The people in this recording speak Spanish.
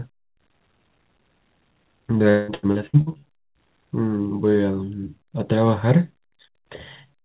voy a levantarme a las 5, voy a, mm, a trabajar